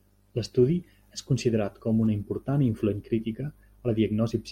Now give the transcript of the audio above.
L'estudi és considerat com una important i influent crítica a la diagnosi